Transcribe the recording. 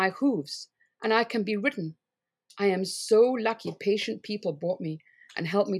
my hooves, and I can be ridden. I am so lucky patient people bought me and helped me